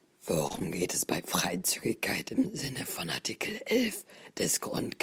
Worum geht es bei Freizügigkeit im Sinne von Artikel elf des